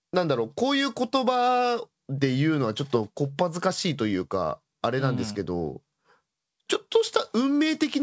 なんだろうこういう言葉で言うのはちょっとこっぱずかしいというかあれなんですけど、うん、ちょっとした運命的